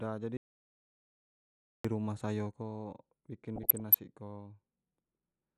mudah, jadi rumah sayo ko bikin-bikin nasi ko.